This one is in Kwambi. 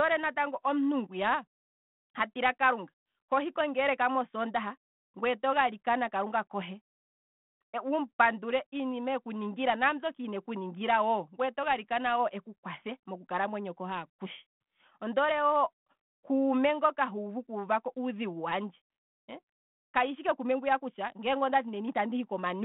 hole natango omuntu ngwiya ha tila kalunga, hohi kongeleka mosoondaha, ngweye to galikana kalunga kohe, wumu pandule iinima ekuningila, naambyoka ineku ningila wo, ngweye to galikana wo eku kwathe mokukalamwenyo kohe akushe, ondoole wo kuume ngoka ha vulu kuuvakouudhigu wandje, kashishi ike kuume ngwiya kutya nge ondati nena itehi komanwino